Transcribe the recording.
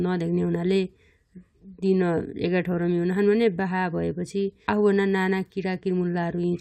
धेग-नधेग्ने हुनाले दिन एगाइ ठौरमी हुनाछन् भने बासा भएपछि आफुभन्ना नाना किणा किर्मुल्लाहरुखी यि